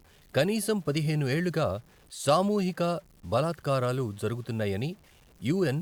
కనీసం పదిహేను ఏళ్లుగా సామూహిక బలాత్కారాలు జరుగుతున్నాయని యూఎన్